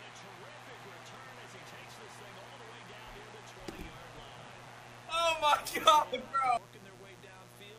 Oh my god, bro! Working their way downfield,